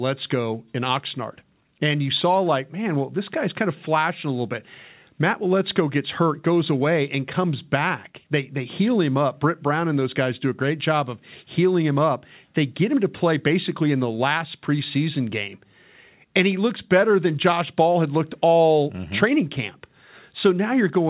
Waletzko in Oxnard. And you saw like, man, well, this guy's kind of flashing a little bit. Matt Waletzko gets hurt, goes away, and comes back. They they heal him up. Britt Brown and those guys do a great job of healing him up. They get him to play basically in the last preseason game and he looks better than Josh Ball had looked all mm-hmm. training camp. So now you're going,